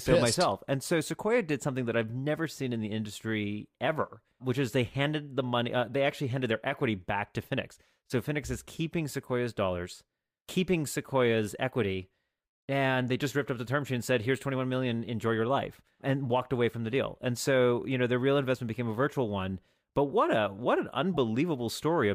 so Pissed. myself. And so Sequoia did something that I've never seen in the industry ever, which is they handed the money, uh, they actually handed their equity back to Finix. So Finix is keeping Sequoia's dollars, keeping Sequoia's equity, and they just ripped up the term sheet and said, "Here's 21 million, enjoy your life," and walked away from the deal. And so, you know, their real investment became a virtual one. But what a what an unbelievable story